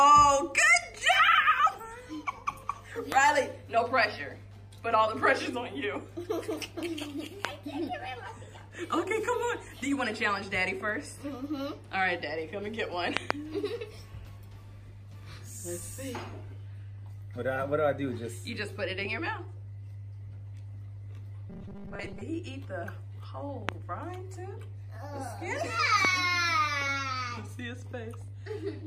oh, good job! Riley, no pressure, but all the pressure's on you. okay, come on. Do you want to challenge Daddy first? Mm -hmm. All right, Daddy, come and get one. Let's see. What do I, what do I do? Just You just put it in your mouth. Wait, did he eat the whole rind too? The uh, skin? Yeah. see his face.